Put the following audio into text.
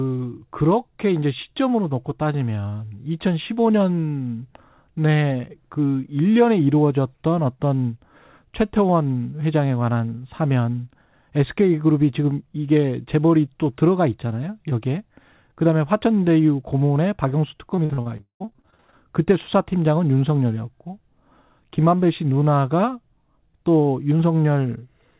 그렇게 이제 시점으로 놓고 따지면 2015년에 그 1년에 이루어졌던 어떤 최태원 회장에 관한 사면 SK 그룹이 지금 이게 재벌이 또 들어가 있잖아요. 여기에. 그다음에 화천대유 고문에 박영수 특검이 들어가 있고 그때 수사팀장은 윤석열이었고 김한배 씨 누나가 또 윤석열